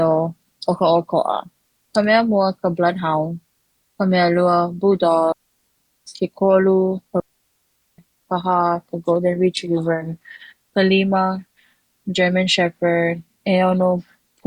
o ka ʻokoʻa ka mea mua ka Bloodhound, ka mea lua bulldog, ke kolu ka ka hā Golden retriever, ka lima German Shepherd, ʻeono